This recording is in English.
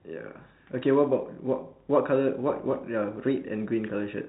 ya okay what about what what colour what what ya red and green colour shirt